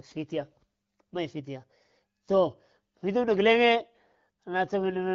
fie ya, maya fit ya, to vitu nda guleŋe na tsaleŋ